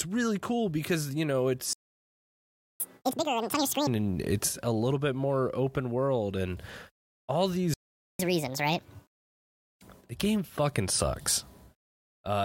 really cool because, you know, it's it's bigger and it's on your screen and it's a little bit more open world and all these reasons, right? The game fucking sucks. Uh,